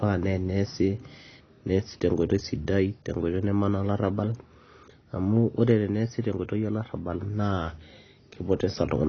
naa teneesi neasi tenkoitoi sidai tenkoitoi neme onolarabal amu ore teneesi tenkoitoi olarabal naa keipoteza iltung'anak